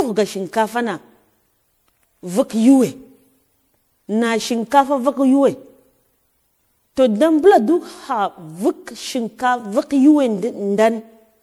dughge shinkafane vuk yuwe na shinkafa vuk yuwe toh da bulandu kha vuk shinka vuk yuwe dan